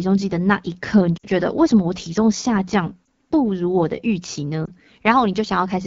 重机的那一刻，你就觉得为什么我体重下降不如我的预期呢？然后你就想要开始